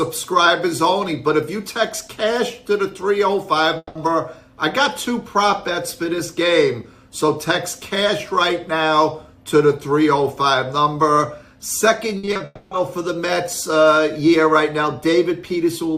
subscribers only, but if you text cash to the 305 number, I got two prop bets for this game. So text cash right now to the 305 number. Second year battle for the Mets uh, year right now. David Peterson will